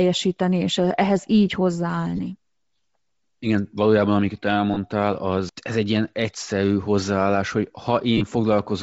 teljesíteni, és ehhez így hozzáállni. Igen, valójában amiket elmondtál, az ez egy ilyen egyszerű hozzáállás, hogy ha én foglalkozom